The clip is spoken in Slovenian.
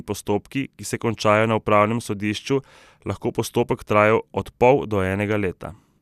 postopki, ki se končajo na upravnem sodišču, lahko postopek trajal od pol do enega leta.